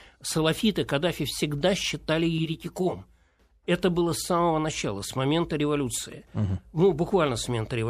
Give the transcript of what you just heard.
салафиты Каддафи всегда считали еретиком. Это было с самого начала, с момента революции. Угу. Ну, буквально с момента